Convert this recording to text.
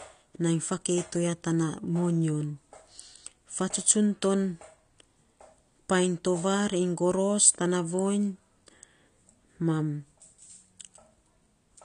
ana mam faakei toya tana mam